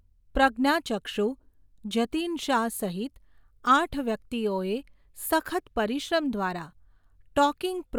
પ્રજ્ઞાચક્ષુ, જતીન શાહ, સહિત, આઠ વ્યક્તિઓએ, સખત પરિશ્રમ દ્વારા, ટોકિંગ